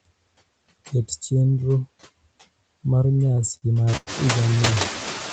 ket chenro mar nyasi mar higa